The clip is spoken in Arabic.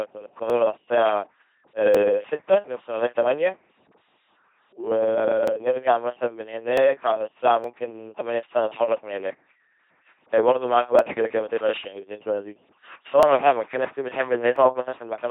من القاهره على الساعه آه، ستة نوصل هناك تمانية ونرجع مثلا من هناك على الساعه ممكن تمانية تسعة نتحرك من هناك فهي برضو معاك وقت كده كده ما تقلقش يعني الدنيا تبقى لذيذه بس طبعا انا فاهمك في ناس كتير بتحب ان هي تقعد مثلا في المكان